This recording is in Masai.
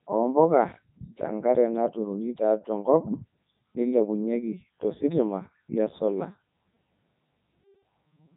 ompuka tenkare naturuni tiatua enkop neilepunyeki tositima lesolar[break]